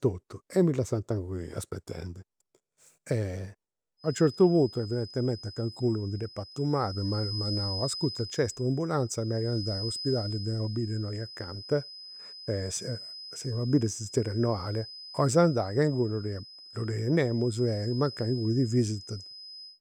totu. E mi lassant inguni aspetendi. A u' certu puntu, evidentementi a calincunu ndi dd'est partu mali, m'at nau, ascurta nc'est un'ambulanza andai a s'uspidali de una bidda innoi acanta e una bidda si zerriat Noale, 'olis andai ca inguni non ddo' est nemus e mancai inguni ti visitant